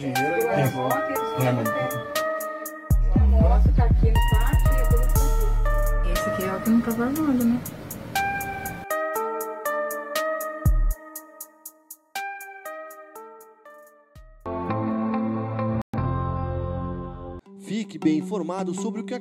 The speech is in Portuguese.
dinheiro e levou. A moto tá aqui no pátio e eu é polícia aqui. Esse aqui é o que não tá vazando, né? Fique bem informado sobre o que